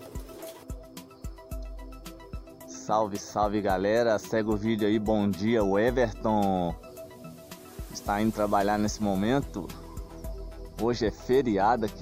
Salve, salve galera, segue o vídeo aí, bom dia, o Everton está indo trabalhar nesse momento. Hoje é feriado aqui